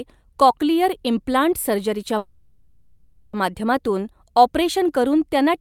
cochlear implant सर्जरीच्या माध्यमातून operation करून त्यांना